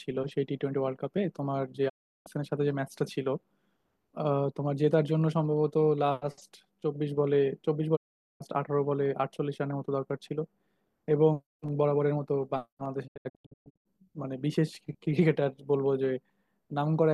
ছিল সেই T twenty world কাপে তোমার যে আফগানিস্তানের সাথে যে ম্যাচটা ছিল আহ, তোমার জেতার জন্য সম্ভবত লাস্ট চব্বিশ বলে চব্বিশ লাস্ট আঠারো বলে আটচল্লিশ রানের মতো দরকার ছিল এবং বরাবরের মতো বাংলাদেশের একজন মানে বিশেষ ক্রিকেটার বলবো যে নাম করা